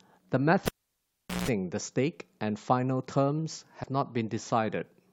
the method increasing the stake and final terms have not been decided